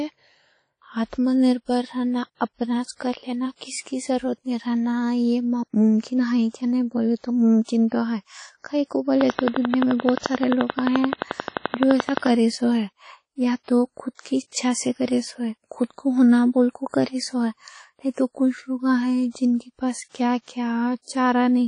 آتم نربھر رہنا، اپناج کر لینا، کسی کی ضرورت نہیں رہنا — یہ ممکن ہے؟ کیا نہیں بولے تو ممکن تو ہے۔ کائیں کوں بولے تو دنیا میں بہت سارے لوگ ہیں جو ایسا کرے سو ہیں۔ یا تو خود کی خواہش سے کرے سو ہیں، خود کو ہونا بول کے کرے سو ہیں۔ لہذا کچھ لوگ ہیں جن کے پاس کیا کیا چارہ نئچ؛